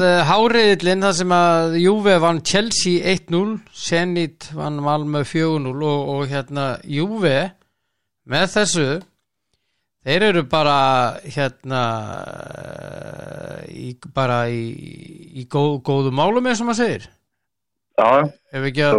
Eh, háriðillin það sem að Júve vann Chelsea 1-0 Zenit vann Malmö 4-0 og, og hérna Júve með þessu þeir eru bara hérna í, bara í, í góð, góðu málum eins og maður segir Já, ef ekki að